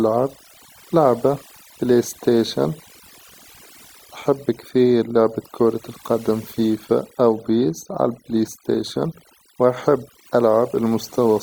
ألعب لعبة بلاي ستيشن، أحب كثير لعبة كورة القدم فيفا أو بيس على بلاي ستيشن، وأحب اللعب المستوى